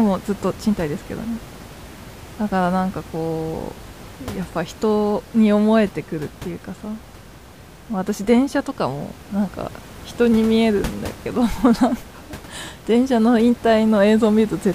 もずっと賃貸ですけどね。だからなんかこう、やっぱ人に思えてくるっていうかさ。私電車とかも、なんか、人に見えるんだけど、なんか、電車の引退の映像を見ると絶